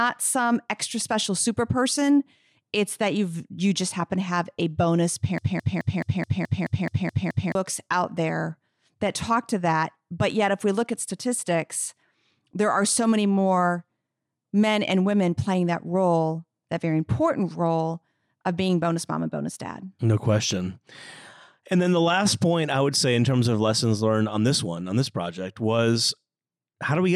some extra special super person it's that you've you just happen to have a bonus parent books out there that talk to that but yet if we look at statistics there are so many more men and women playing that role that very important role of being bonus mom and bonus dad no question and then the last point i would say in terms of lessons learned on this one on this project was how do we get